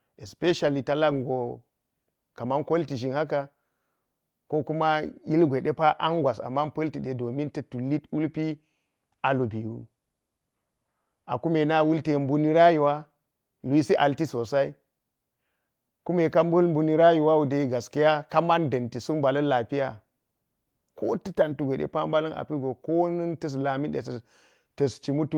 especially mana palti de domin ta tullid wulpi a lubiwu, a kume na wulte buni rayuwa, luisi alti sosai kunne ka pal bunni rayuwa gsskiya ƙaman danti suk balam lapiya to ta tantu gwe balan a pigo koman tas lamide taci mutunici